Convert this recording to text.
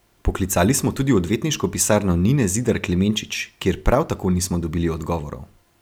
Poklicali smo tudi v odvetniško pisarno Nine Zidar Klemenčič, kjer prav tako nismo dobili odgovorov.